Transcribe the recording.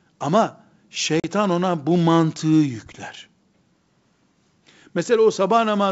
Ama şeytan ona bu mantığı yükler. Mesela o sabah namazını